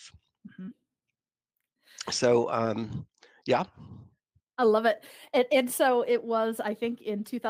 Mm-hmm. So, um, yeah. I love it. And, and, so it was, I think, in